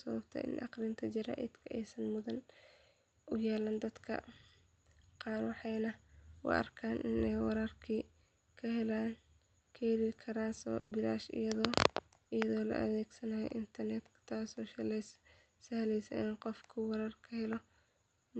sababta in akhrinta jaraa’idka aysan mudnaan u yeelan dadka qaar waxayna u arkaan in ay wararkii ka heli karaan bilaash iyadoo la adeegsanayo internet taasoo sahleysa in qofku wararka helo